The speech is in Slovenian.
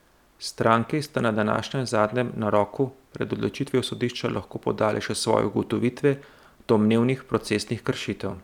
Stranki sta na današnjem zadnjem naroku pred odločitvijo sodišča lahko podali še svoje ugotovitve domnevnih procesnih kršitev.